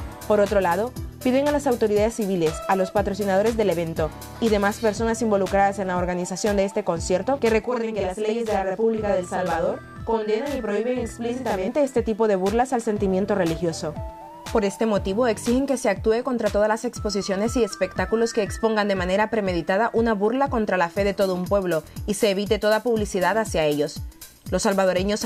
Por otro lado, piden a las autoridades civiles, a los patrocinadores del evento y demás personas involucradas en la organización de este concierto que recuerden que las leyes de la República del Salvador condenan y prohíben explícitamente este tipo de burlas al sentimiento religioso. Por este motivo, exigen que se actúe contra todas las exposiciones y espectáculos que expongan de manera premeditada una burla contra la fe de todo un pueblo y se evite toda publicidad hacia ellos. Los salvadoreños